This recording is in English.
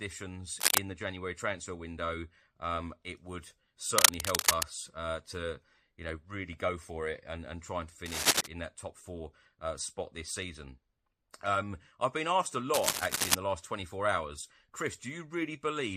additions in the January transfer window, um, it would certainly help us uh, to you know really go for it and, and try and finish in that top four uh, spot this season. Um, I've been asked a lot actually in the last 24 hours. Chris, do you really believe